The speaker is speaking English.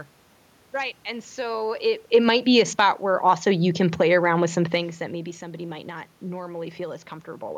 Right. And so it, it might be a spot where also you can play around with some things that maybe somebody might not normally feel as comfortable